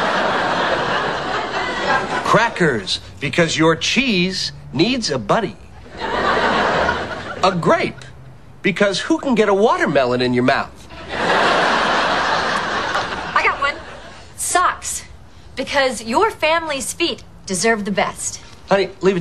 Crackers, because your cheese needs a buddy. A grape, because who can get a watermelon in your mouth? I got one. Socks, because your family's feet deserve the best. Honey, leave it